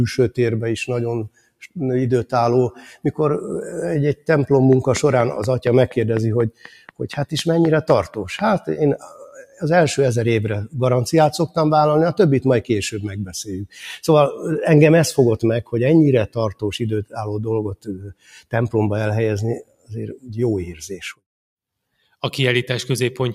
külső térbe is nagyon időtálló. Mikor egy-egy templom munka során az atya megkérdezi, hogy, hogy hát is mennyire tartós. Hát én az első ezer évre garanciát szoktam vállalni, a többit majd később megbeszéljük. Szóval engem ez fogott meg, hogy ennyire tartós időt álló dolgot templomba elhelyezni, azért úgy jó érzés. A kiállítás középpontjába